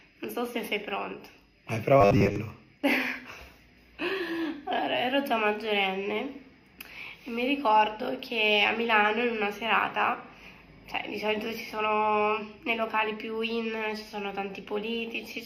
Non so se sei pronto. Vai, prova a dirlo. allora, ero già maggiorenne e mi ricordo che a Milano in una serata cioè di solito ci sono nei locali più in, ci sono tanti politici,